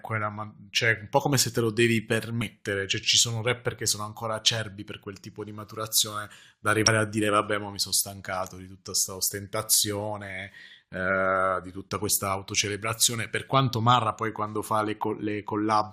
quella, ma- cioè un po' come se te lo devi permettere, cioè ci sono rapper che sono ancora acerbi per quel tipo di maturazione, da arrivare a dire vabbè ma mi sono stancato di tutta questa ostentazione, eh, di tutta questa autocelebrazione, per quanto Marra poi quando fa le, co- le collab